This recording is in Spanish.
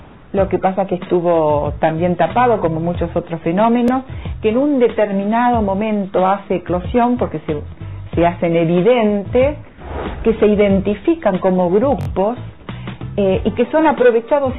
lo que pasa que estuvo también tapado como muchos otros fenómenos, que en un determinado momento hace eclosión porque se, hacen evidentes, que se identifican como grupos eh, y que son aprovechados